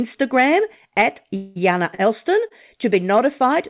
Instagram at Jana Elston to be notified